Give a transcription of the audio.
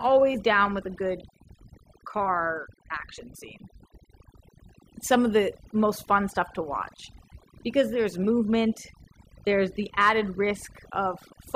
always down with a good car action scene. It's some of the most fun stuff to watch because there's movement, there's the added risk of